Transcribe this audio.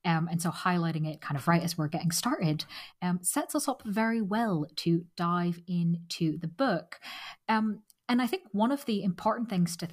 Um, and so highlighting it kind of right as we're getting started um, sets us up very well to dive into the book. Um, and I think one of the important things to